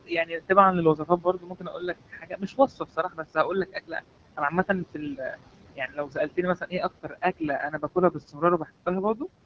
يعني تبعا للوصفات برضو ممكن اقول لك حاجة مش وصفة بصراحة بس هقول لك اكلة انا عامة في ال... يعني لو سألتني مثلا ايه اكتر اكلة انا باكلها باستمرار وبحبها برضو